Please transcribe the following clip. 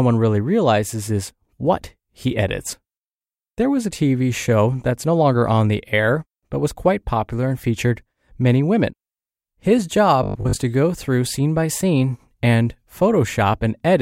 one really realizes is what he edits. There was a TV show that's no longer on the air, but was quite popular and featured many women. His job was to go through scene by scene and Photoshop and